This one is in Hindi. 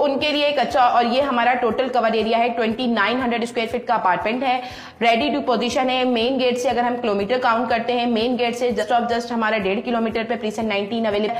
उनके लिए एक अच्छा और ये हमारा टोटल कवर एरिया है twenty nine hundred square feet का अपार्टमेंट है रेडी टू पोजिशन है मेन गेट से अगर हम किलोमीटर काउंट करते हैं मेन गेट से जस्ट ऑफ जस्ट हमारा डेढ़ किलोमीटर पर प्रीसेंट नाइनटीन अवेलेबल है